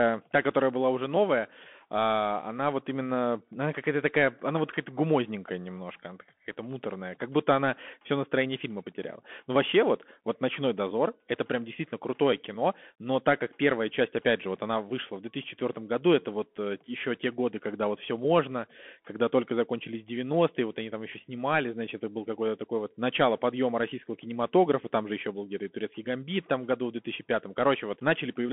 та, которая была уже новая, э, она вот именно, она какая-то такая, она вот какая-то гумозненькая немножко, она какая-то муторная, как будто она все настроение фильма потеряла. Ну вообще вот, вот «Ночной дозор» — это прям действительно крутое кино, но так как первая часть, опять же, вот она вышла в 2004 году, это вот э, еще те годы, когда вот все можно, когда только закончились 90-е, вот они там еще снимали, значит, это был какой-то такой вот начало подъема российского кинематографа, там же еще был где-то и турецкий гамбит, 2009 там, году, в 2005. Короче, вот начали появляться